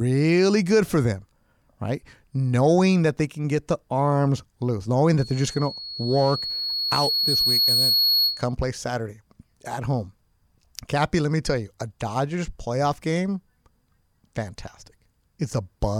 really good for them, right? knowing that they can get the arms loose, knowing that they're just going to work out this week and then come play Saturday at home. Cappy, let me tell you, a Dodgers playoff game, fantastic. It's a